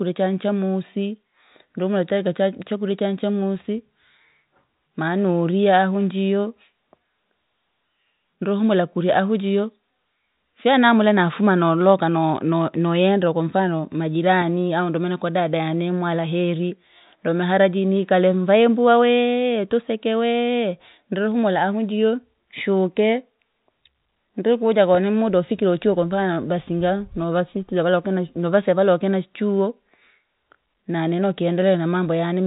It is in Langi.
cha- nchamusi, ndo mataika cha- chakura cha- nchamusi, maa noria unjio. Ndro humula kurya ahujio, feena na mule nafuma noloka no- no- noyendo kwa mfano, majirani au ndo maana kwa dada yane mwala heri, romahajini kale mvaembua wee! Tuseke wee! Ndro humula ahunjio, shuuke. Ndri kuja koo nimuda ufike uchuko kwamfano basinga novasistia vala kuno novasa basi vala vakina chuo, na neno ukiendelea namambo yaani